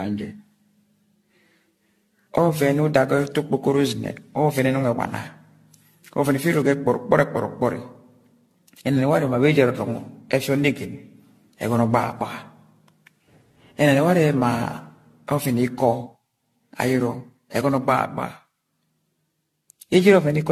gang jẹ ọvẹn uda ga ẹtọ okpokoro uzṫnẹ ọvẹn ẹnọng ẹwana ọvẹn efe ere ga ekpọri–ukpori, ekpọri–ukpọri ẹna ni warẹ ma beji erọrọngọ ẹfi onegen ọgọnọ gbaga–gbaga ẹna ni ware ma ọvẹn ikọ ayọrọ ẹgọnọ gbaga–gbaga, ejere ọvẹn iko